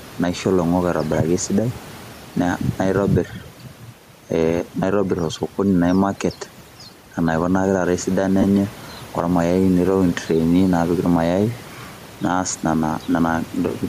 naisho loing'ok aitobiraki esidai, naitobir osokoni nai market enaikunaki taata esidano enye, ormayai naitau intreini napik irmayai, naas nana